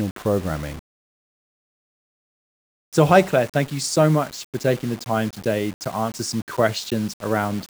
programming. So, hi, Claire. Thank you so much for taking the time today to answer some questions around